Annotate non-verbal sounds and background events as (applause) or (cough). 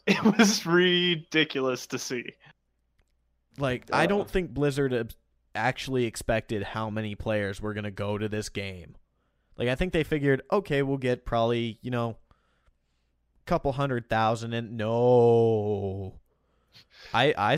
(laughs) it was ridiculous to see. Like uh, I don't think Blizzard actually expected how many players were going to go to this game. Like I think they figured, okay, we'll get probably, you know, a couple hundred thousand and no. I I